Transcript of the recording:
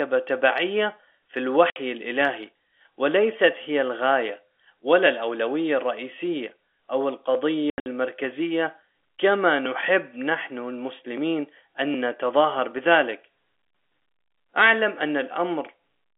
تبعية في الوحي الإلهي وليست هي الغاية ولا الأولوية الرئيسية أو القضية المركزية كما نحب نحن المسلمين أن نتظاهر بذلك أعلم أن الأمر